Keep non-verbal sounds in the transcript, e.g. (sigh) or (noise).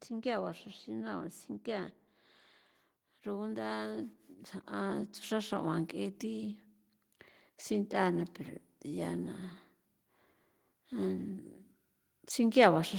tsinkea ba xraxrinao tsinkea rogunda (noise) xra xra'uan nk'e thi sinth'a na pero ya na (hesitation) tsinkea ba